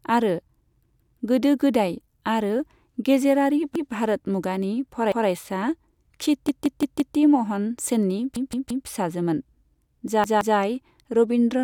आरो गोदो गोदाय आरो गेजेरारि भारत मुगानि फरायसा क्षिति म'हन सेननि फिसाजोमोन, जाय रबिन्द्र'नाथ